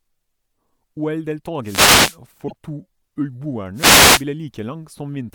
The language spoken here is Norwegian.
OL-deltagelsen for to øyboerne ble like lang som